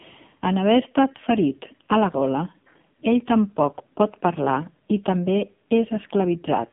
En haver estat ferit a la gola, ell tampoc pot parlar i també és esclavitzat.